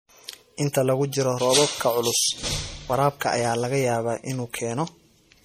Inta lagu jiro roobabka culus, waraabka ayaa laga yaabaa inuu keeno